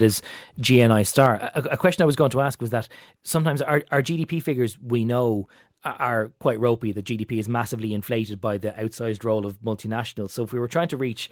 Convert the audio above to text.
as GNI star. A, a question I was going to ask was that sometimes our, our GDP figures we know are quite ropey. The GDP is massively inflated by the outsized role of multinationals. So if we were trying to reach